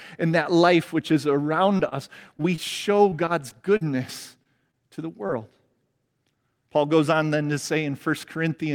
in that life which is around us, we show God's goodness to the world. Paul goes on then to say in 1 Corinthians